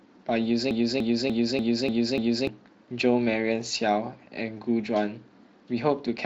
by using Jo Marion Seow and Gu Juan we hope to